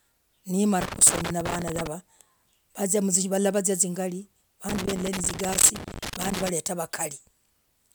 Neimalah, kusominyiah vanaa vagee. vazia. mzimalah, mwazia lukarr. navazia. igasii. navandi. navaletah. vakalii.